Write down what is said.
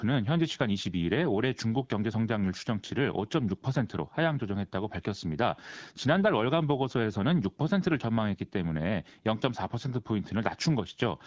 현재 시간 22일에 올해 중국 경제 성장률 추정치를 5.6%로 하향 조정했다고 밝혔습니다. 지난달 월간 보고서에서는 6%를 전망했기 때문에 0.4% 포인트를 낮춘 것이죠.